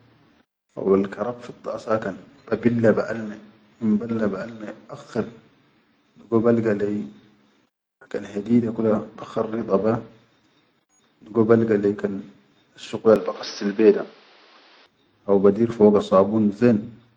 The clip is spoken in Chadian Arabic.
hawalkarab fiddasa kan babilla be alme imballa be alme i-akkhir dugo balga lai kan hadide kula bakharrida baha, digo balga lai kan asshuqul al baqassil be da haw badir foga sabun zen.